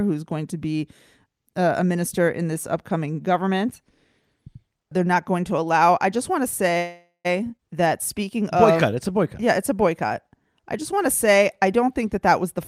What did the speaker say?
who's going to be uh, a minister in this upcoming government. They're not going to allow. I just want to say that speaking of boycott, it's a boycott. Yeah, it's a boycott. I just want to say I don't think that that was the